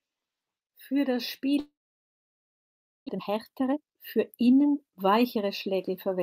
Für das Spiel werden härtere, für innen weichere Schlägel